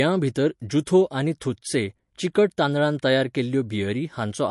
पेयांभितर ज़ुथो आनी थुत्से, चिकट तांदळान तयार केल्ल्यो बियरी हांचो